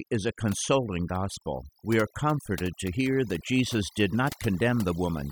is a consoling gospel. We are comforted to hear that Jesus did not condemn the woman,